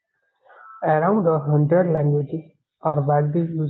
Around a hundred languages are widely used